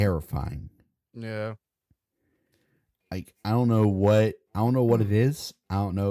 terrifying. Yeah. Like I don't know what I don't know what it is. I don't know